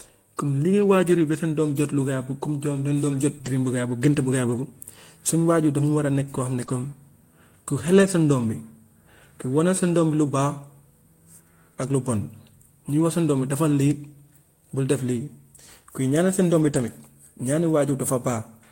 Comme liggéeyu waajur yi ba seen doom jot lu ngay bugg ku comme doom seen doom jot dream bu ngay bugg gént bu ngay bugg, seen waajur dafa war a nekk koo xam ne comme ku xelal seen doom bi, ku wanal seen doom bi lu baax ak lu bon, muy wax seen doom bi defal lii, bul def lii, kuy ñaanal seen doom bi tamit. Ñaanu waajur dafa baax,